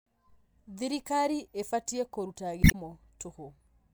Thirikari ĩbatiĩ kũruta gĩthomo tũhũ.